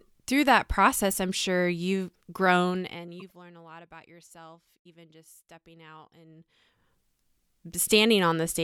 through that process, I'm sure you've grown and you've learned a lot about yourself, even just stepping out and standing on the stage